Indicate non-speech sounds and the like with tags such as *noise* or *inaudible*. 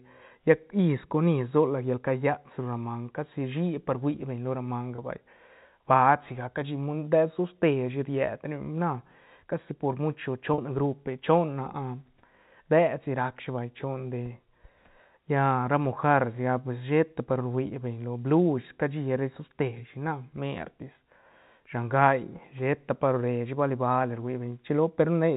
lla is con is so la llal cayast ru manga casi huishi pa rui beñ lo ra manga vay baad sigac cashi *unintelligible* dees dosh teshi riet re na casi por mucho choon grupe choon *hesitation* dees si racshi vay choon de lla ra mojar sigac pues sheta pa ru ruibeñ lo blush cashi re toste shi na mertis shangai sheta pa ru reshi bali- bali rui beñ rchilo pe ru re